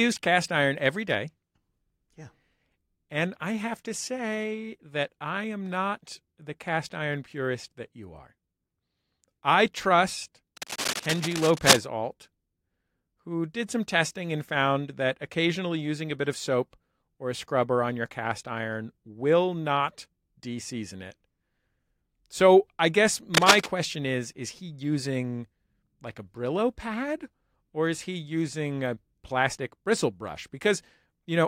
use cast iron every day. And I have to say that I am not the cast iron purist that you are. I trust Kenji Lopez Alt, who did some testing and found that occasionally using a bit of soap or a scrubber on your cast iron will not season it. So I guess my question is is he using like a Brillo pad or is he using a plastic bristle brush? Because, you know,